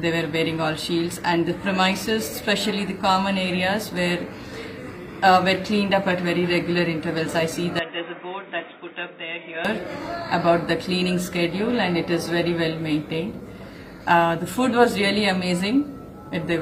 they were wearing all shields and the premises, especially the common areas, were uh, were cleaned up at very regular intervals. I see that there's a board that's put up there here about the cleaning schedule and it is very well maintained. the food was really amazing. It, there